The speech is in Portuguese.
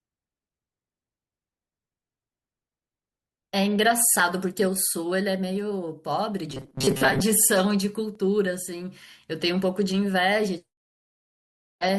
É engraçado porque o Sul ele é meio pobre de, de tradição e de cultura, assim. Eu tenho um pouco de inveja